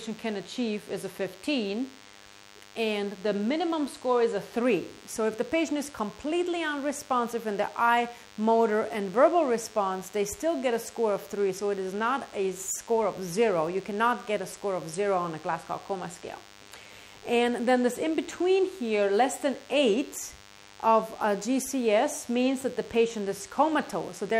can achieve is a 15 and the minimum score is a three. So if the patient is completely unresponsive in the eye, motor, and verbal response, they still get a score of three. So it is not a score of zero. You cannot get a score of zero on a Glasgow Coma scale. And then this in between here, less than eight, of a uh, GCS means that the patient is comatose. So